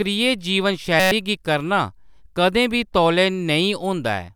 सक्रिय जीवन शैली गी करना कदें बी तौले नेईं होंदा ऐ।